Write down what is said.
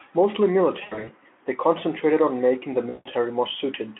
Mostly military, they concentrated on making the military more suited